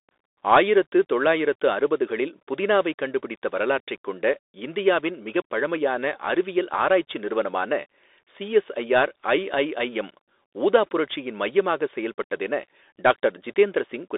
ஆயிரத்து தொள்ளாயிரத்து அறுபதுகளில் புதினாவைக் கண்டுபிடித்த வரலாற்றைக் கொண்ட இந்தியாவின் மிகப் பழமையான அறிவியல் ஆராய்ச்சி நிறுவனமான சிஎஸ்ஐஆர் ஐஐஐஎம் ஊதா புரட்சியின் மையமாக செயல்பட்டதென டாக்டர் ஜிதேந்திர சிங்